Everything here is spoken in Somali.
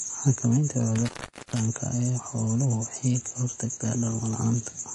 Xakamaynta taranka ee xooluhu waxay ka hortagtaa dhalmo la'aanta.